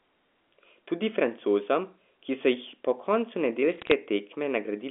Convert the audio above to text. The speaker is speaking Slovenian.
Tudi Francozom, ki so jih po koncu nedeljske tekme nagradili